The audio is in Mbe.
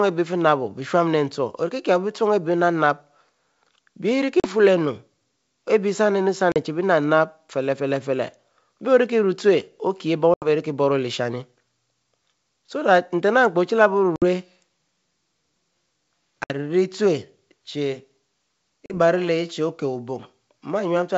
bechong abieh nap-nap bierikie ifilen abie sanu-sami filele le beorukie bon Ƹbien irikieh brruie lieshin so that nten ihie pou ochie leh bou ruitilun nten ampo ochie leh bou rui rueh, mu